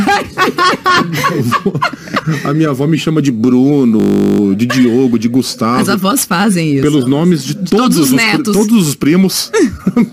a minha avó me chama de Bruno, de Diogo, de Gustavo. As avós fazem isso. Pelos nomes de todos, todos os, os netos. todos os primos,